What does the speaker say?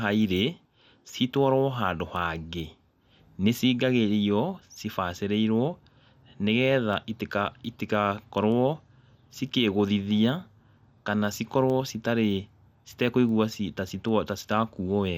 irĩ, itwarwo handũ hangĩ, nĩ cingĩragio cibacĩrĩirwo nĩgetha itigakorwo ikĩgúthithia kana cikorwo citakũigua ta citarakuo